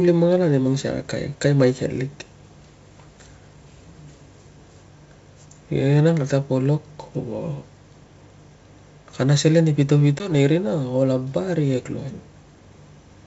kuli mangal ani mang sikei a kakai, kakai michael lik. Igenen ang kata polok, ko, kana selen i pito pito nei rina ko laba arikek luai.